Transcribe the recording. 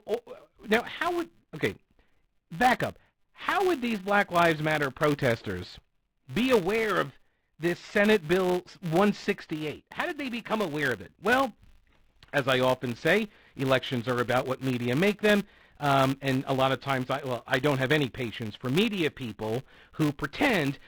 oh, now, how would okay? Back up. How would these Black Lives Matter protesters be aware of this Senate Bill 168? How did they become aware of it? Well, as I often say, elections are about what media make them. Um, and a lot of times, I well, I don't have any patience for media people who pretend